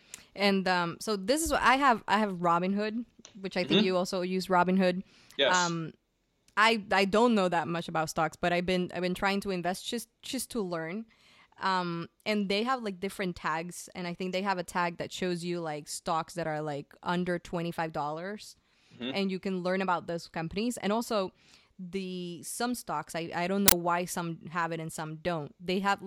And um, so this is what I have. I have Robinhood, which I think mm-hmm. you also use Robinhood. Yes. Um, I I don't know that much about stocks, but I've been I've been trying to invest just just to learn. Um, and they have like different tags, and I think they have a tag that shows you like stocks that are like under twenty five dollars, mm-hmm. and you can learn about those companies. And also, the some stocks I, I don't know why some have it and some don't they have